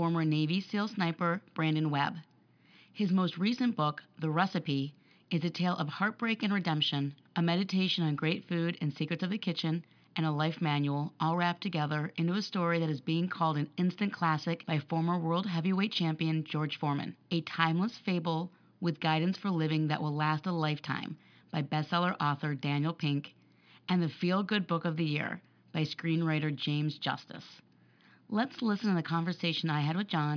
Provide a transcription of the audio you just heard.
former Navy SEAL sniper Brandon Webb. His most recent book, The Recipe, is a tale of heartbreak and redemption, a meditation on great food and secrets of the kitchen, and a life manual all wrapped together into a story that is being called an instant classic by former world heavyweight champion George Foreman, a timeless fable with guidance for living that will last a lifetime by bestseller author Daniel Pink and the Feel Good Book of the Year by screenwriter James Justice. Let's listen to the conversation I had with John